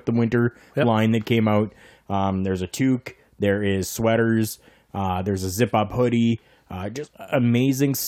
the winter yep. line that came out. Um, there's a toque, there is sweaters, uh, there's a zip up hoodie, uh, just amazing